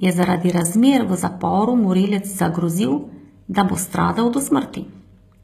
je zaradi razmer v zaporu morilec zagrozil, da bo stradal do smrti.